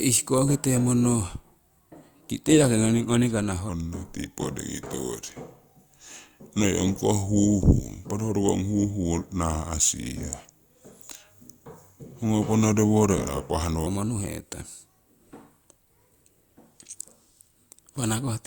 ihhko kite monnoh tii yaki ngonikana honna ti poringii tiworii. Noi ongkoh huhu impa roki ong huhu naasihah honngo ponoriworo arapah nowo monnuhetong impah anakoh